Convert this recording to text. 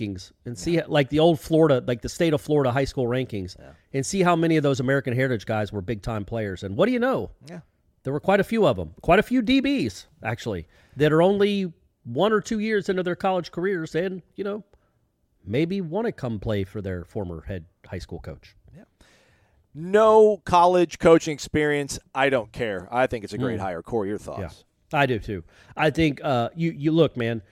rankings and see, yeah. how, like the old Florida, like the state of Florida high school rankings, yeah. and see how many of those American Heritage guys were big time players. And what do you know? Yeah, there were quite a few of them, quite a few DBs actually that are only one or two years into their college careers, and you know, maybe want to come play for their former head high school coach. Yeah. No college coaching experience. I don't care. I think it's a great mm. hire. Core, your thoughts? Yeah, I do too. I think uh, you you look, man.